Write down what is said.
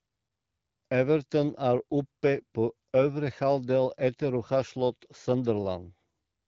Everton er oppe på øvre halvdel, etter å ha slått Sunderland.